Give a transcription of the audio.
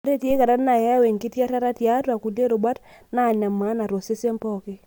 ore teikata na keyau engitirata tiatua kulie rubat na nemaana tosesen pooki,